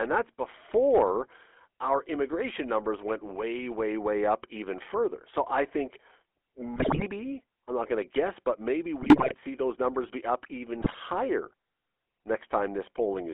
And that's before our immigration numbers went way, way, way up even further. So I think maybe I'm not going to guess, but maybe we might see those numbers be up even higher next time this polling is